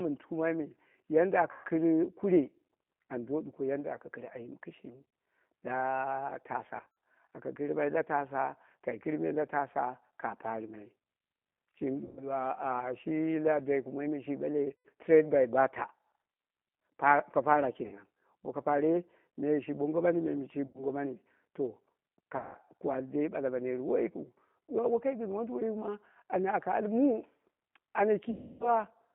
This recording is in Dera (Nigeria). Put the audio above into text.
mɨn tuumai me yadda aka kɨr kure ando ɗuko yadda aka kɨr ayim kɨshimi laa tasa aka kɨrmai la tasa kai kirmai la tasa ka paghɨrimai shimi ɗuwa shi na dwadwai kamoime shi ɓale trade by barter ah papaghira kenan boko paghi re me shi ɓoongo mani me shi ɓoongo mani ka ku ali dei ɓala ma ner woi yikiu, ɗuwa woi koi gɨn wonduwoi yu ma anya ka al mu